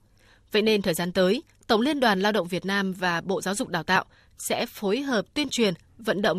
Vậy nên thời gian tới, Tổng Liên đoàn Lao động Việt Nam và Bộ Giáo dục Đào tạo sẽ phối hợp tuyên truyền, vận động